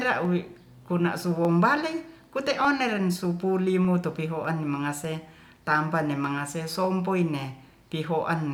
tera wi kuna sumbale kote oneren supu limo topihoan mangase tampa mangase sompoi ne pihoan